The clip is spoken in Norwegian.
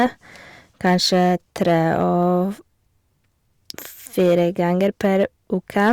kanskje tre og f fire ganger per uke.